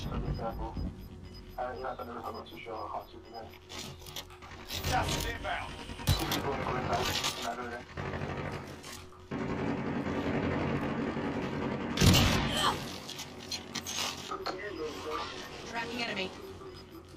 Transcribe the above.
Be careful he has another Republic to show how to commit. Gas is inbound. Two people in green in that building. Tracking enemy.